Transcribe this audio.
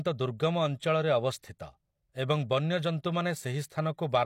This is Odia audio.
ଦୁର୍ଗମ ଅଞ୍ଚଳରେ ଅବସ୍ଥିତ ଏବଂ ବନ୍ୟ ଜନ୍ତୁମାନେ ସେହି ସ୍ଥାନକୁ